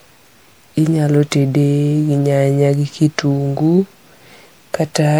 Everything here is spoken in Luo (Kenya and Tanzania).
Inyalo tede gi nyanya kata gi kiyungu, kata